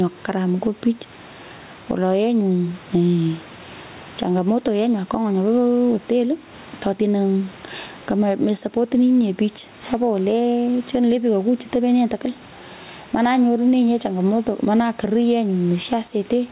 nyo karam ngo pich. Wola yee nyuu mmh eee, changamoto yee nyu akong'a nyopo hotel to tino kumesorninye pich chanu lee, pikoku chu tepenenyi tukwul, mano nyorunenyi, yee changamoto mana koruu yee misho asete